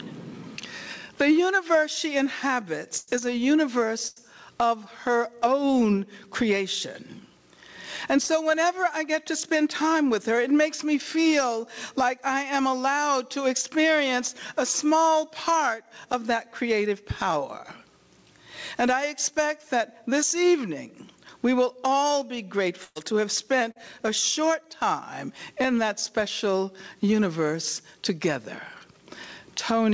The universe she inhabits is a universe of her own creation. And so whenever I get to spend time with her, it makes me feel like I am allowed to experience a small part of that creative power. And I expect that this evening, we will all be grateful to have spent a short time in that special universe together.